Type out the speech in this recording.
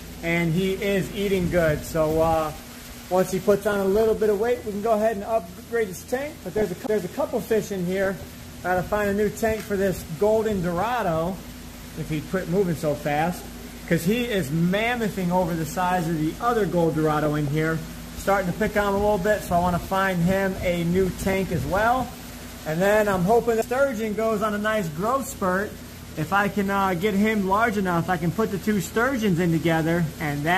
and he is eating good. So uh, once he puts on a little bit of weight, we can go ahead and upgrade his tank. But there's a couple fish in here. Gotta find a new tank for this golden Dorado, if he quit moving so fast, because he is mammothing over the size of the other gold Dorado in here. Starting to pick on him a little bit, so I wanna find him a new tank as well. And then I'm hoping that sturgeon goes on a nice growth spurt. If I can uh, get him large enough, I can put the two sturgeons in together, and